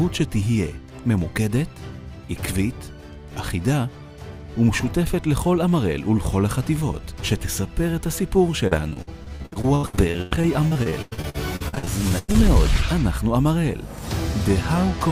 שתהיה ממוקדת, עקבית, אחידה ומשותפת לכל אמרל ולכל החטיבות, שתספר את הסיפור שלנו, ברוח וערכי אמרל. אז נעים מאוד, אנחנו אמרל. The How